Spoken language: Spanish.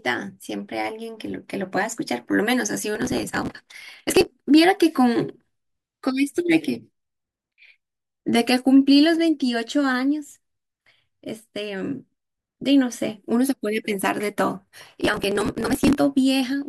siempre a alguien que lo, que lo pueda escuchar, por lo menos así uno se desahoga. Es que viera que con, con esto de que... De que cumplí los 28 años, este, de no sé, uno se puede pensar de todo. Y aunque no, no me siento vieja,